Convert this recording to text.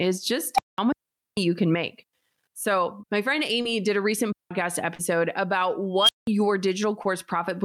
is just much you can make. So, my friend Amy did a recent podcast episode about what your digital course profit